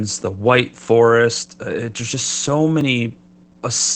the White Forest. Uh, it, there's just so many